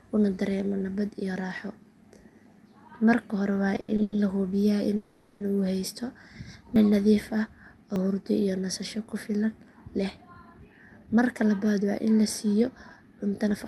una dareemo nabad iyo raaxo. Marka hore waa in la hubiyaa in uu heysto meel nadiif ah oo hurdo iyo nasasho ku filan leh. Marka labaad waa in la siiyo cunto nafaqo